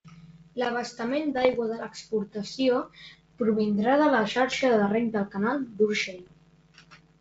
L'abastament d'aigua de l'explotació provindrà de la xarxa de reg del canal d'Urgell.